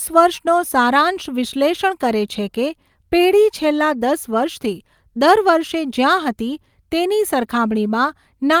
વર્ષનો સારાંશ વિશ્લેષણ કરે છે કે પેઢી છેલ્લાં દસ વર્ષથી દર વર્ષે જ્યાં હતી તેની સરખામણીમાં